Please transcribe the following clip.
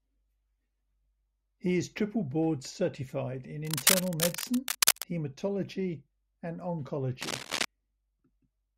He is triple-board-certified in internal medicine, hematology and oncology.